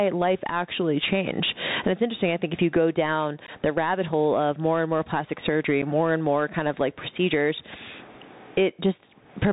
life actually change? And it's interesting, I think, if you go down the rabbit hole of more and more plastic surgery, more and more kind of like procedures, it just